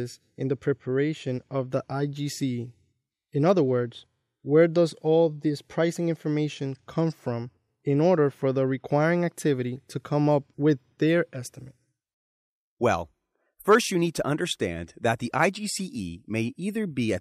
in the preparation of the IGCE? In other words, where does all this pricing information come from in order for the requiring activity to come up with their estimate? Well, First, you need to understand that the IGCE may either be at